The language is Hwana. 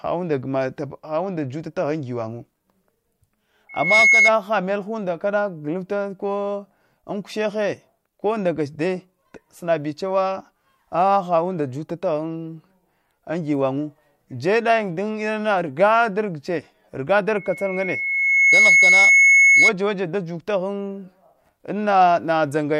hadadunda juta ta ghan giwanwu ama kada hahade arnd harda karfa glftaan an ko am kushche ko ndagach dai sinabi chewa a hahade undanda juta ta ghan giwanwa jedayin dan inana dad rga da ngache katsalangana da nghkana da waja waja tuta tghan nana dzangaya